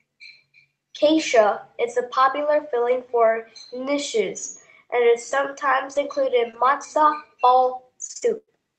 Kasha is a popular filling for knishes and is sometimes included in matzah-ball soup.